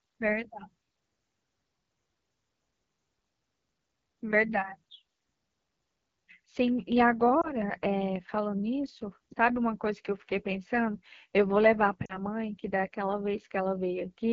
Verdade, verdade. Sim, e agora, eh, falando nisso, sabe uma coisa que eu fiquei pensando? Eu vou levar para mãe que daquela vez que ela veio aqui,